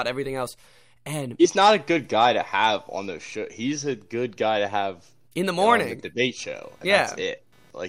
everything else. And he's not a good guy to have on the show. He's a good guy to have in the morning the debate show. yeah, it. Like